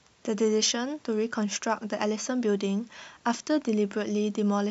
the decision to reconstruct the Ellison building after deliberately demolishing